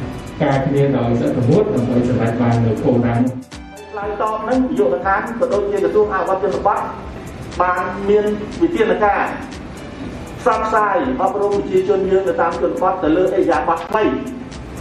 ការគ្នាដោយសន្តិភាពដើម្បីសម្រេចបាននូវគោលដៅផ្លូវតបនឹងយុទ្ធសាស្ត្រក៏ដូចជាក្រសួងអវត្តជនបទបានមានវិធានការផ្សព្វផ្សាយអប់រំប្រជាជនយើងទៅតាមជនបទទៅលើអេយ៉ាប័ត3